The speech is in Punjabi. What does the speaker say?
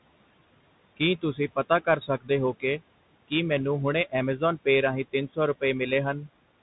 ਕੀ ਤੁਸੀਂਂ ਪਤਾ ਕਰ ਸਕਦੇ ਹੋ ਕਿ ,ਕੀ ਮੈਨੂੰ ਹੁਣੇ ਐਮਾਜ਼ੋਨ ਪੇਅ ਰਾਹੀਂ ਤਿੰਨ ਸੌ ਰੁਪਏ ਮਿਲੇ ਹਨ?